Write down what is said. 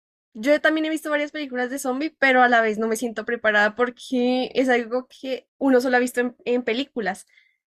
yo también he visto varias películas de zombie, pero a la vez no me siento preparada porque es algo que uno solo ha visto en, en películas.